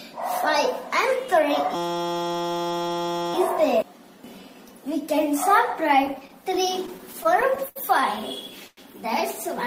five and three is there. We can subtract three from five. That's why